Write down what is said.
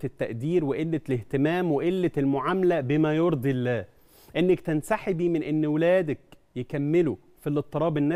التقدير وقله الاهتمام وقله المعامله بما يرضي الله انك تنسحبي من ان ولادك يكملوا في الاضطراب